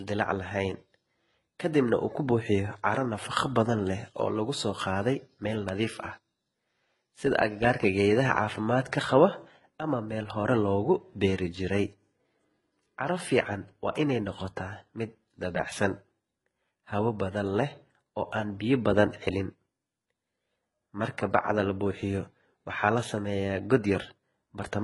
lehen, kadibna uu kubuhiyo caroi nafago leh oo lagadogadey meel nadiif ah, sida agagarka geedha cafimadka gawoo, ama mel horan loguberi jirey, cara fican wa inay nogota mid dabacsan hawo badan leh an biya badan helin, marka bacda labuhiyo waxa lasameya wadamaha